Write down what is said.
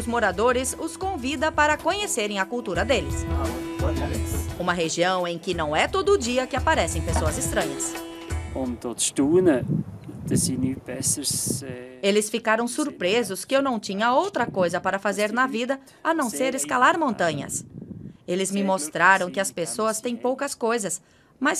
moradores os convida para conhecerem a cultura deles. Uma região em que não é todo dia que aparecem pessoas estranhas. Um dort staunen eh, eles ficaram né? surpresos que eu não tinha outra coisa para fazer na vida a não ser escalar montanhas. Eles me mostraram que as pessoas têm poucas coisas, mas